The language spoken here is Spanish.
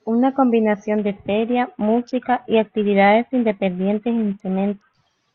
Una combinación de feria, música y actividades independientes en Cemento.